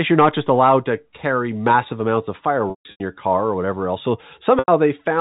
you're not just allowed to carry massive amounts of fireworks in your car or whatever else. So somehow they found